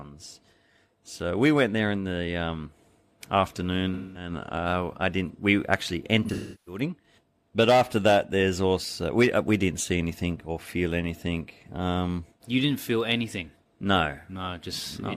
grounds. So we went there in the um, afternoon, uh, I didn't. We actually entered the building, but after that, there's also we uh, we didn't see anything or feel anything. Um, You didn't feel anything. no, No, just not